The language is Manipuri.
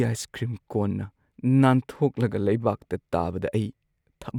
ꯑꯥꯏꯁ ꯀ꯭ꯔꯤꯝ ꯀꯣꯟꯅ ꯅꯥꯟꯊꯣꯛꯂꯒ ꯂꯩꯕꯥꯛꯇ ꯇꯥꯕꯗ ꯑꯩ ꯊꯃꯣꯏ